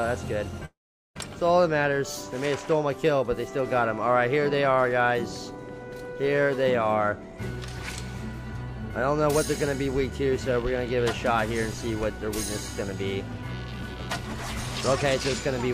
that's good. That's all that matters. They may have stolen my kill, but they still got him. Alright, here they are, guys. Here they are. I don't know what they're going to be weak to, so we're going to give it a shot here and see what their weakness is going to be. Okay, so it's going to be